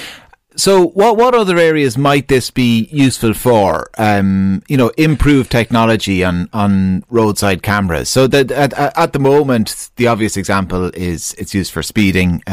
So, what what other areas might this be useful for? Um, you know, improved technology on on roadside cameras. So that at, at the moment, the obvious example is it's used for speeding.